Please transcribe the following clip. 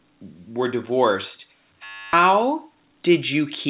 were divorced. How did you keep